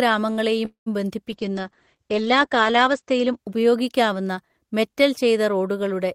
ഗ്രാമങ്ങളെയും ബന്ധിപ്പിക്കുന്ന എല്ലാ കാലാവസ്ഥയിലും ഉപയോഗിക്കാവുന്ന മെറ്റൽ ചെയ്ത റോഡുകളുടെ